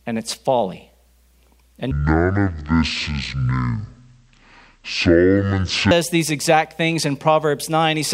and it's folly. And none of this is new. Solomon says these exact things in Proverbs 9. He